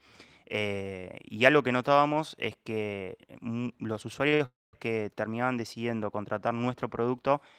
Eh, y algo que notábamos es que mm, los usuarios que terminaban decidiendo contratar nuestro producto